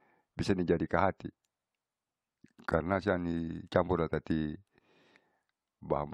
bisani jadi kahati. Karna siani campura tati bahan